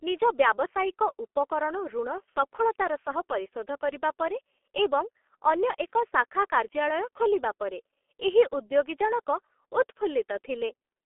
ନିଜ ବ୍ୟାବସାୟିକ ଉପକରଣ ଋଣ ସଫଳତାର ସହ ପରିଶୋଧ କରିବା ପରେ ଏବଂ ଅନ୍ୟ ଏକ ଶାଖା କାର୍ଯ୍ୟାଳୟ ଖୋଲିବା ପରେ, ଏହି ଉଦ୍ୟୋଗୀ ଜଣକ ଉତ୍‌ଫୁଲ୍ଲିତ ଥିଲେ।